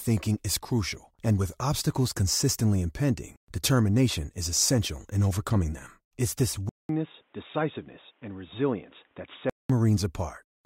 thinking is crucial, and with obstacles consistently impending, determination is essential in overcoming them. It's this willingness, decisiveness, and resilience that sets Marines apart.